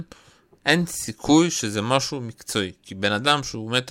אין סיכוי שזה משהו מקצועי, כי בן אדם שהוא מטר,